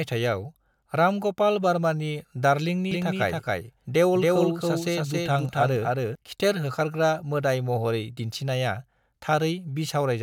माइथायाव, राम ग'पाल बार्मानि डार्लिंनि थाखाय देवलखौ सासे दुथां आरो खिथेर होखारग्रा मोदाय महरै दिन्थिनाया थारै